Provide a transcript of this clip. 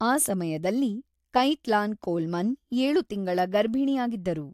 ಆ ಸಮಯದಲ್ಲಿ Caitlin Coleman ಏಳು ತಿಂಗಳ ಗರ್ಭಿಣಿಯಾಗಿದ್ದರು.